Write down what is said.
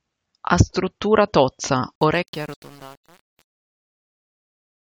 Ha struttura tozza, orecchie arrotondate ed una testa corta e